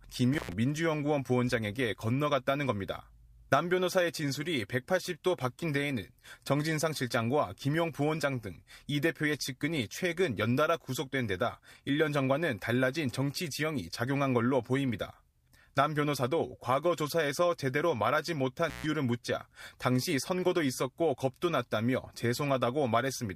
김용 민주연구원 부원장에게 건너갔다는 겁니다. 남 변호사의 진술이 180도 바뀐 데에는 정진상 실장과 김용 부원장 등 이 대표의 측근이 최근 연달아 구속된 데다 1년 전과는 달라진 정치 지형이 작용한 걸로 보입니다. 남 변호사도 과거 조사에서 제대로 말하지 못한 이유를 묻자 당시 선고도 있었고 겁도 났다며 죄송하다고 말했습니다.